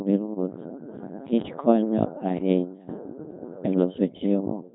ne ruodh kich konyo ahinya e loso chiemo.